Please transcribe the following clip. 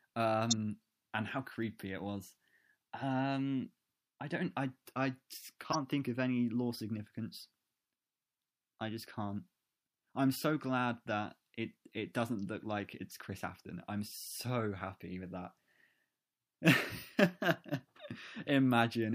um, and how creepy it was. Um, I don't. I I can't think of any lore significance. I just can't. I'm so glad that it it doesn't look like it's Chris Afton. I'm so happy with that. Imagine